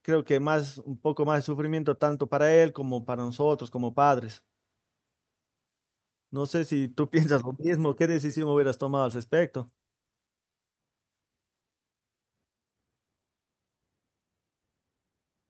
creo que más, un poco más de sufrimiento tanto para él como para nosotros, como padres. No sé si tú piensas lo mismo, qué decisión hubieras tomado al respecto.